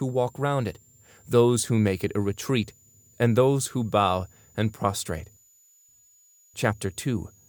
who walk round it, those who make it a retreat, and those who bow and prostrate. Chapter 2,